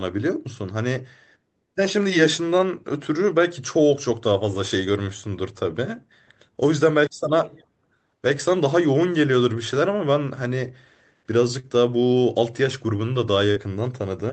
bana biliyor musun? Hani sen şimdi yaşından ötürü belki çok çok daha fazla şey görmüşsündür tabii. O yüzden belki sana belki sana daha yoğun geliyordur bir şeyler ama ben hani birazcık da bu alt yaş grubunu da daha yakından tanıdığım